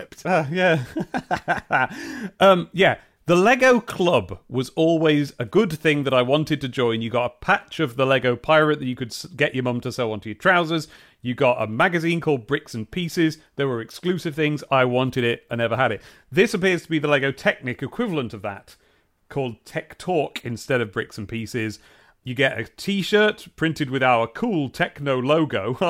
flipped. Uh, yeah, um, yeah. The Lego Club was always a good thing that I wanted to join. You got a patch of the Lego Pirate that you could get your mum to sew onto your trousers. You got a magazine called Bricks and Pieces. There were exclusive things. I wanted it. I never had it. This appears to be the Lego Technic equivalent of that, called Tech Talk instead of Bricks and Pieces. You get a t shirt printed with our cool techno logo.